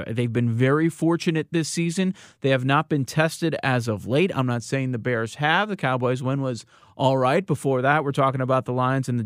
They've been very fortunate this season. They have not been tested as of late. I'm not saying the Bears have. The Cowboys win was all right. Before that, we're talking about the Lions and the